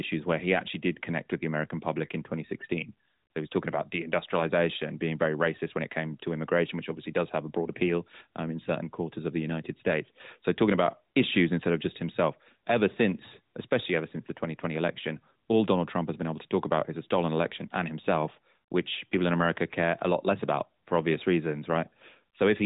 issues where he actually did connect with the American public in 2016. So he was talking about deindustrialization, being very racist when it came to immigration, which obviously does have a broad appeal um, in certain quarters of the United States. So talking about issues instead of just himself. Ever since, especially ever since the 2020 election, all Donald Trump has been able to talk about is a stolen election and himself, which people in America care a lot less about for obvious reasons, right? So if